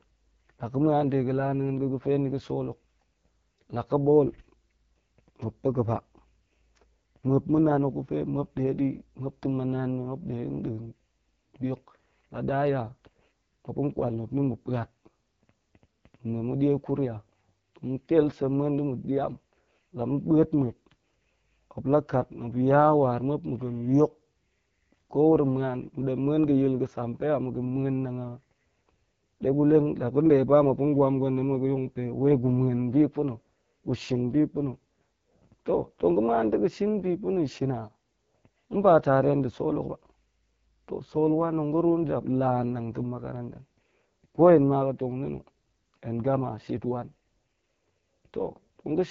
la ga̱ muan de ga̱ la'a min ga̱ ga̱fe niga̱ sol hok, la ga̱ bot sol i, muop ma̱ nan hok ga̱fe muop ga̱ sol hok ndeɗi, muop ta̱ ma̱ nan men i nde ndiin la daya muop kwa muop yin ma̱ puat, muan ma̱ die kuriya ma̱ tel sem ma̱ muen da̱ ma̱ ɗiam la ma̱ buet nmuep muop la kat, muop ya war muop yok ko wuro muan, ma̱dem muen ga̱yil ga̱ sampe. Ma muen nnang a? De ma̱ leng i la gunnɗe ba muop yong npe wei gu muen ɓi pa̱ na̱ gu shin ɓi pa̱ na̱ tong ga̱ muan da̱ ga̱ shin bi pa̱ na̱ shina nba nda̱ sol hok ba to sol wan nga ruan jap ko la nɗang nta̱mmakaran ta? Ko hen ma ga̱ tong na̱nna̱ hen gama, shit wan tong ga̱